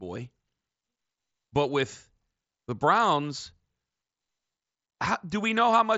boy? But with the Browns, how, do we know how much